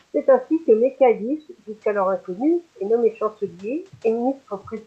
C'est ainsi que Michaelis, jusqu'alors inconnu, est nommé chancelier et ministre-président